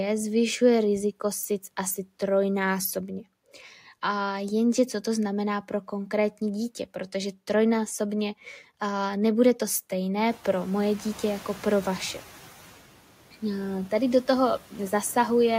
zvyšuje riziko SIDS asi trojnásobně. A jenže co to znamená pro konkrétní dítě, protože trojnásobně nebude to stejné pro moje dítě jako pro vaše. Tady do toho zasahuje